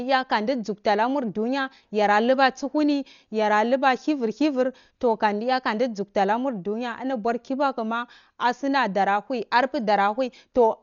kani jukti namur dunya kayar liba tsuhuni, yara luba hifir hifir, to kani juktinamer uniya ni kibaku dara hue arbama dara